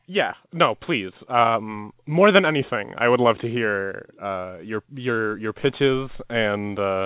yeah no please um, more than anything i would love to hear uh, your your your pitches and uh,